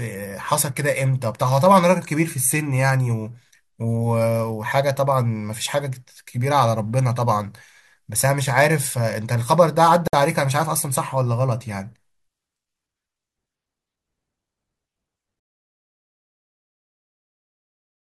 آه، حصل كده امتى بتاع هو طبعا راجل كبير في السن يعني و... و... وحاجة طبعا ما فيش حاجة كبيرة على ربنا طبعا بس انا مش عارف آه، انت الخبر ده عدى عليك انا مش عارف اصلا صح ولا غلط يعني